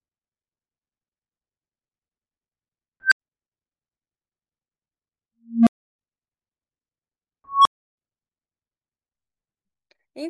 Então,